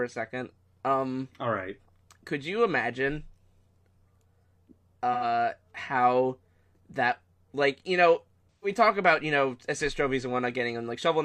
a second. Um, All right. Could you imagine? Uh, how that like you know we talk about you know assist trophies and whatnot getting them like Shovel